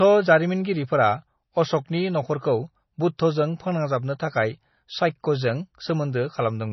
जारिमिनगिरिफोरा अश'कनि नखरखौ बुद्धजों फोनांजाबनो थाखाय शाक्यजों सोमोन्दो खालामदोंमोन।